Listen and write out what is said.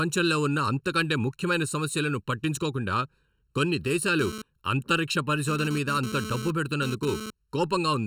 ప్రపంచంలో ఉన్న అంతకంటే ముఖ్యమైన సమస్యలను పట్టించుకోకుండా, కొన్ని దేశాలు అంతరిక్ష పరిశోధన మీద అంత డబ్బు పెడుతున్నందుకు కోపంగా ఉంది.